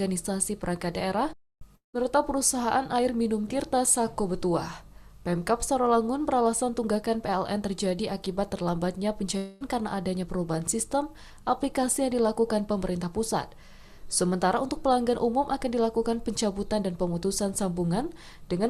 organisasi perangkat daerah serta perusahaan air minum Tirta Sako Betuah. Pemkap Sorolangun, beralasan tunggakan PLN terjadi akibat terlambatnya pencairan karena adanya perubahan sistem aplikasi yang dilakukan pemerintah pusat. Sementara untuk pelanggan umum akan dilakukan pencabutan dan pemutusan sambungan dengan